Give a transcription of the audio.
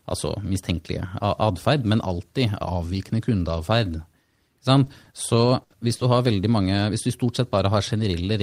altså mistenkelige atferd, men alltid avvikende kundeatferd. Så hvis du har veldig mange, hvis du stort sett bare har generelle